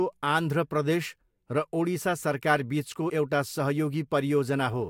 आन्ध्र प्रदेश र ओडिसा सरकार बिचको एउटा सहयोगी परियोजना हो।